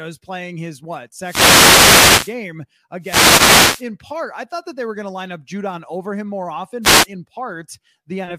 know is playing his what second or third career game against in part i thought that they were going to line up judon over him more often but in part the